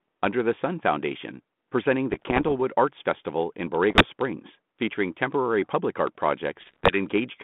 Under the Sun Foundation, presenting the Candlewood Arts Festival in Borrego Springs, featuring temporary public art projects that engage